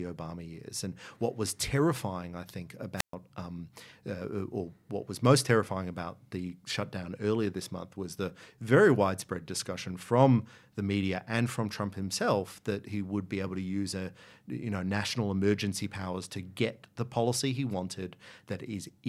Obama years. And what was terrifying, I think, about, um, uh, or what was most terrifying about the shutdown earlier this month was the very widespread discussion from the media and from Trump himself that he would be able to use a you know, national emergency powers to get the policy he wanted that is